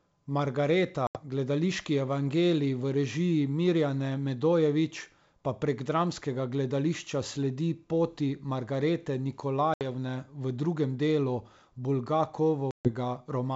Margareta, gledališki evangelij v režiji Mirjane Medojević, pa prek dramskega gledališča sledi poti Margarete Nikolajevne v drugem delu Bulgakovovega